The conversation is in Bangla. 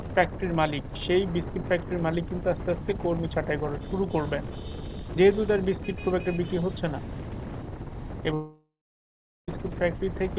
factory র মালিক সেই বিস্কুট factory র মালিক কিন্তু আস্তে আস্তে কর্মী ছাঁটাই করা শুরু করবে যেহেতু তার বিস্কিট খুব একটা বিক্রি হচ্ছে না এবং বিস্কুট factory থেকে